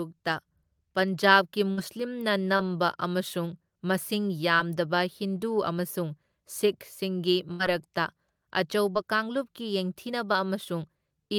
ꯇꯔꯨꯛꯇ ꯄꯟꯖꯥꯕꯀꯤ ꯃꯨꯁꯂꯤꯝꯅ ꯅꯝꯕ ꯑꯃꯁꯨꯡ ꯃꯁꯤꯡ ꯌꯥꯝꯗꯕ ꯍꯤꯟꯗꯨ ꯑꯃꯁꯨꯡ ꯁꯤꯈꯁꯤꯡꯒꯤ ꯃꯔꯛꯇ ꯑꯆꯧꯕ ꯀꯥꯡꯂꯨꯞꯀꯤ ꯌꯦꯡꯊꯤꯅꯕ ꯑꯃꯁꯨꯡ